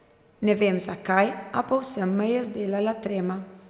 Ne vem, zakaj, a povsem me je zdelala trema.